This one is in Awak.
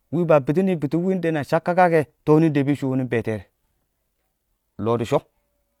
wɪɪn ba bits nɪ bitɔ win shab kakakɔ tɔ nɪ d5be shʊ bɛɛ